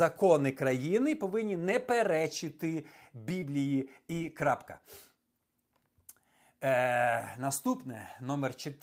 закони країни повинні не перечити Біблії і крапка. Е, Наступне номер 4.